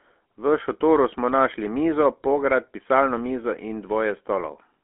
V šotoru smo našli mizo, pograd, pisalno mizo in dvoje stolov.